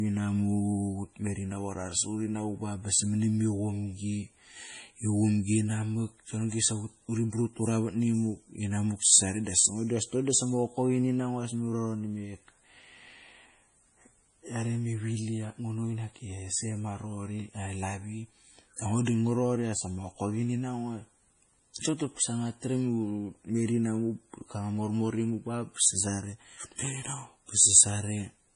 inamuk. Ut meri namuk aras sut inavuk arasut inavuk baba samani ma iqumgi. Iqumgi inamak. Ron gri sa ut brutu ravat nimuk inamuk sasare das aingo das toqori diama qokoqini nango, as memar iva rhoqor name rhoqori, a lavi. Da ngo da ngo roqori as ama qokoqini nango. Sopt dasa nguat tram i utmer inamuk ba ngua mormor imuk ba sas sare Utmeri namuk ba sasare.